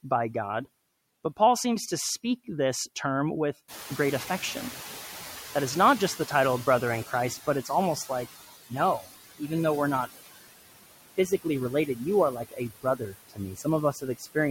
by God. But Paul seems to speak this term with great affection. That is not just the title of brother in Christ, but it's almost like, no, even though we're not physically related, you are like a brother to me. Some of us have experienced